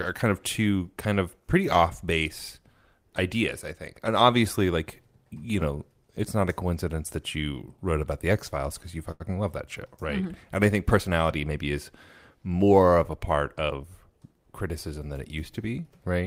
are kind of two kind of pretty off base ideas, I think. And obviously, like, you know, it's not a coincidence that you wrote about the X Files because you fucking love that show, right? Mm-hmm. And I think personality maybe is more of a part of criticism than it used to be, right?